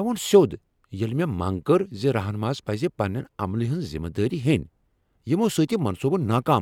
وون سیو٘د ییٚلہِ مےٚ منٛگ کٔر ز رہنماہس پزِ پنٛنہِ عملہِ ہٕنٛز ذمہ دٲری ہینۍ یِمو سۭتۍ یہ منصوبہٕ ناکام